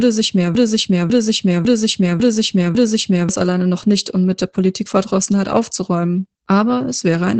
würde das alleine noch nicht, um mit der Politikverdrossenheit aufzuräumen. Aber es wäre ein